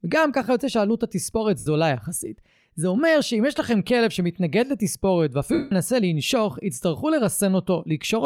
וגם ככה יוצא שעלות התספורת זולה יחסית. זה אומר שאם יש לכם כלב שמתנגד לתספורת ואפילו מנסה לנשוך, יצטרכו לרסן אותו, לקשור